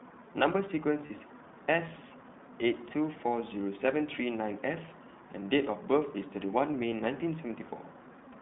Number sequence IS S eight two four Zero seven three nine F and Date of birth IS thirty one May nineteen seventy four